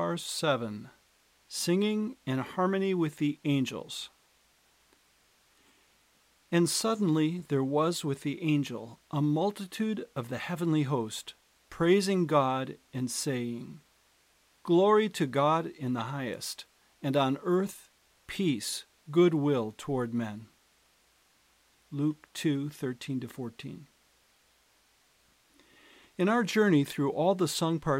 7 Singing in Harmony with the Angels. And suddenly there was with the angel a multitude of the heavenly host, praising God and saying, Glory to God in the highest, and on earth peace, goodwill toward men. Luke 2 13 14. In our journey through all the sung parts